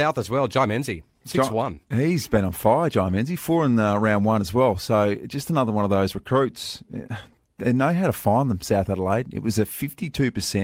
South as well, Jai Menzies. Six one. He's been on fire, Jai Menzies. Four in uh, round one as well. So just another one of those recruits. They know how to find them, South Adelaide. It was a fifty-two percent